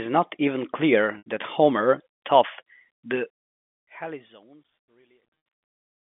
is not even clear that Homer thought the Halizones really existed.